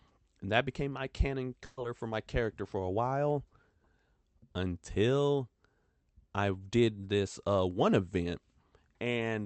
And that became my canon color for my character for a while until I did this uh, one event and